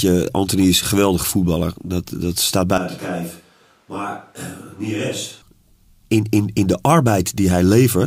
dingetje. Anthony is een geweldig voetballer. Dat, dat staat buiten kijf. Maar uh, Neres, in, in, in de arbeid die hij levert